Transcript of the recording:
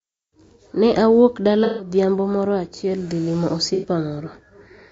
"Ne awuok dala odhiambo moro achiel dhi limo osiepa moro.